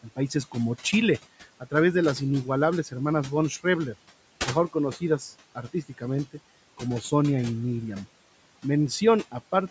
en países como Chile, a través de las inigualables hermanas von Schrebler, mejor conocidas artísticamente como Sonia y Miriam. Mención aparte